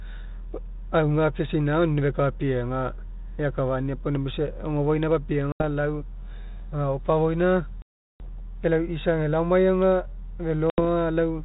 auga ke isa ina aga oninofeka papiega eakafania puo namo isa ogofoina papiega lau aga opofoina. Ke lau isa age laomai felo aga lau